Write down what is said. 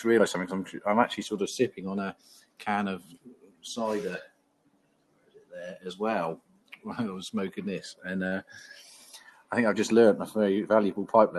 realised something I'm, I'm, actually sort of sipping on a can of cider there as well while I was smoking this and uh, I think I've just learnt a very valuable pipe